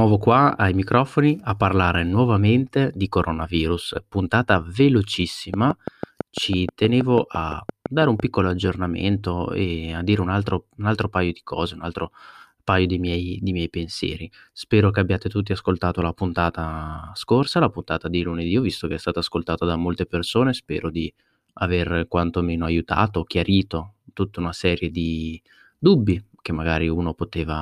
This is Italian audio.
nuovo qua ai microfoni a parlare nuovamente di coronavirus, puntata velocissima. Ci tenevo a dare un piccolo aggiornamento e a dire un altro, un altro paio di cose, un altro paio di miei, di miei, pensieri. Spero che abbiate tutti ascoltato la puntata scorsa, la puntata di lunedì, ho visto che è stata ascoltata da molte persone, spero di aver quantomeno aiutato, chiarito tutta una serie di dubbi che magari uno poteva,